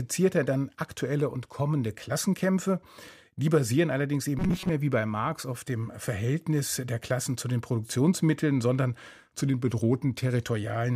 skizziert er dann aktuelle und kommende Klassenkämpfe die basieren allerdings eben nicht mehr wie bei Marx auf dem Verhältnis der Klassen zu den Produktionsmitteln, sondern zu den bedrohten territorialen